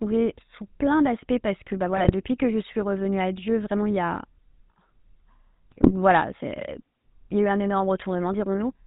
éprouvée sous plein d'aspects parce que, bah voilà, depuis que je suis revenue à Dieu, vraiment, il y a. Voilà, il y a eu un énorme retournement, dirons-nous.